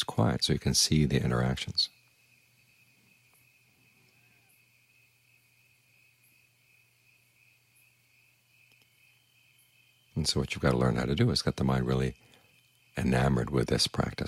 quiet, so you can see the interactions. And so what you've got to learn how to do is get the mind really enamored with this practice